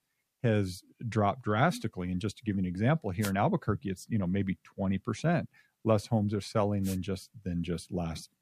has dropped drastically. And just to give you an example, here in Albuquerque, it's you know maybe twenty percent less homes are selling than just than just last